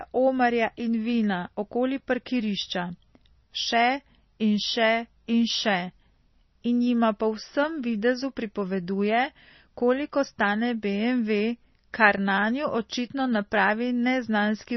Omarja in Vina okoli parkirišča, še in še in še, in jima po vsem videzu pripoveduje, koliko stane beemve, kar nanju očitno napravi neznanski